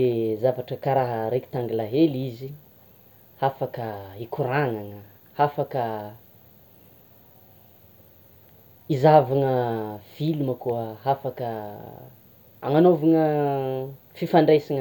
zavatra kara rectangle hely izy hafaka hikoragnana, hafaka hizahavana film koa, hafaka hagnanaovana fifandraisana